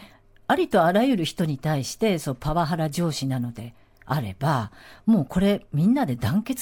ありとあらゆる人に対してそうパワハラ上司なのであれば、もうこれみんなで団結